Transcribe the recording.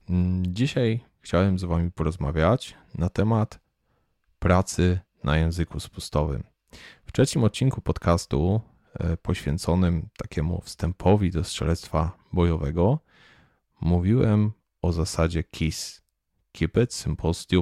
Dzisiaj chciałem z Wami porozmawiać na temat pracy na języku spustowym. W trzecim odcinku podcastu e, poświęconym takiemu wstępowi do strzelectwa bojowego mówiłem o zasadzie KISS. Keep it simple,